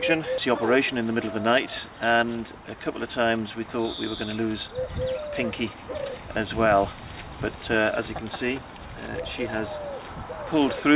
section. operation in the middle of the night and a couple of times we thought we were going to lose Pinky as well. But uh, as you can see, uh, she has pulled through